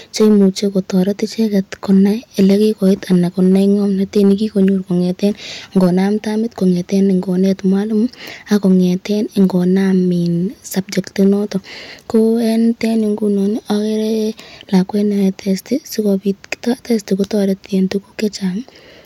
cheimuche kotoret icheket konai elekikoit anan konai ng'omnotet nekikonyor kong'eten ing'onam tamit kong'eten ing'onet mwalimu ak kong'eten ing'onam subject inoton, ko en yutet yuu okeree lakwet neyoe testi, testi kotoreti tukuk chechang,